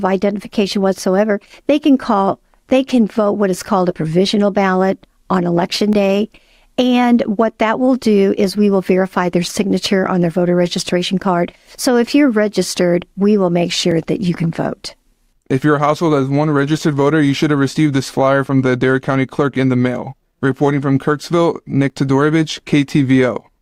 identification whatsoever, they can call they can vote what is called a provisional ballot on election day. And what that will do is we will verify their signature on their voter registration card. So if you're registered, we will make sure that you can vote. If your household has one registered voter, you should have received this flyer from the Adair County clerk in the mail. Reporting from Kirksville, Nick Todorovich, KTVO.